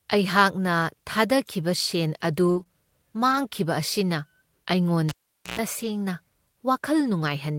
ꯑꯩꯍꯥꯛꯅ ꯊꯥꯗꯈꯤꯕ ꯁꯦꯟ ꯑꯗꯨ ꯃꯥꯡꯈꯤꯕ ꯑꯁꯤꯅ ꯑꯩꯉꯣꯟꯗ ꯇꯁꯦꯡꯅ ꯋꯥꯈꯜ ꯅꯨꯡꯉꯥꯏꯍꯟꯗꯦ꯫